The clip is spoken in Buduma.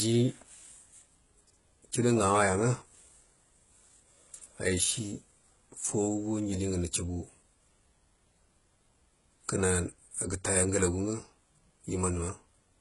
Aji kida ngawa yanga aishi fauwa njilingə shubu kənan gətai augalagu nga iman wa